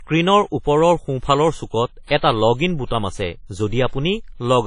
স্ক্ৰীণৰ ওপৰৰ সোঁফালৰ চুকত এটা লগইন বুটাম আছে, যদি আপুনি লগ